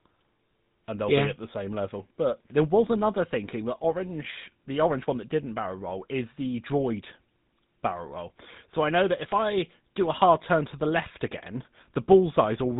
And they'll yeah. be at the same level. But there was another thinking that orange the orange one that didn't barrel roll is the droid barrel roll. So I know that if I do a hard turn to the left again, the bullseyes will